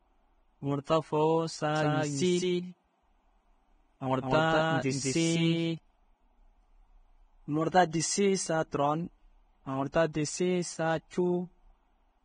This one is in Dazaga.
murta, fôu, saa, yîssi, murta, dissi. Murta, dissi, saa, turon, murta, dissi, saa, cûu,